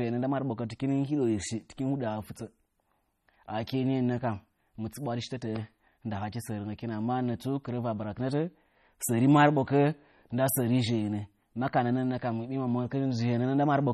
zheənə nda marɓokə tɨkin huɗə irshia tɨkin huɗə ha fɨtsə. Akii nii nə kam tsɨɓwadi shitə nda hachi səringəkin amma nə tsu kɨrə bavɨra kɨtə səri marɓokə nda səni zheənə. Ma ka nəə mɨ ɓiməm monkɨn zheənan nda marɓokən